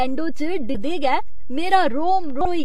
च रखदे गै मेरा रोम होई